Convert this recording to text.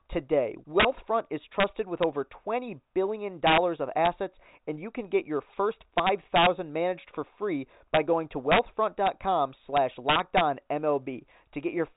today. Wealthfront is trusted with over $20 billion of assets, and you can get your first 5,000 managed for free by going to wealthfront.com slash locked on To get your